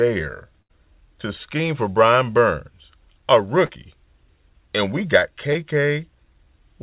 dare to scheme for Brian Burns, a rookie, and we got KK,